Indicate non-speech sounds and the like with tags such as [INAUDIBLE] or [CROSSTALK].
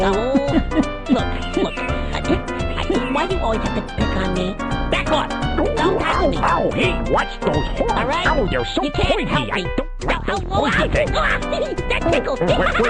oh. look. Look. why do you always have to pick on me? Back off. Don't talk to me. Oh, hey, watch those horns. All right. Oh, they're so you can't pointy. Help me. I don't like no, those oh, pointy oh, things. [LAUGHS] that tickles me.